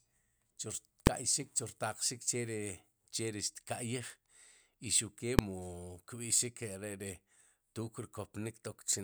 chu rka'yxik chu rtaqxik che ri xtka'yij y xuq ke wu kb'ixik are ri tukr kopnik tok